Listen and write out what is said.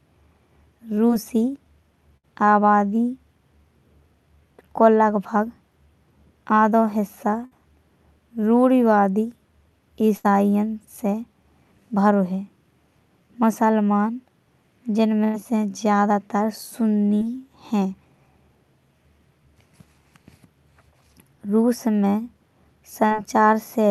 रूसी आबादी को लगभग आधो हिस्सा रूढ़िवादी इसाईयों से भरो है। मुसलमान जिनमें से ज्यादातर सुन्नी हैं। रूस में संचार शैली